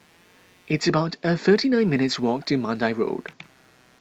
it's about a thirty nine minutes' walk to Mandai Road